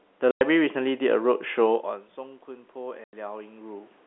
the library recently did a roadshow on Song Koon Poh and Liao Yingru